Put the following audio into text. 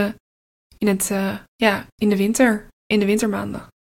in, het, eh, ja, in de winter, in de wintermaanden.